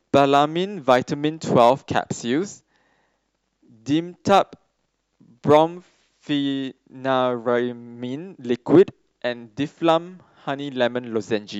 Mecobalamin Vitamin Twelve Capsules Dimetapp Brompheniramine Liquid and Difflam Honey Lemon Lozenges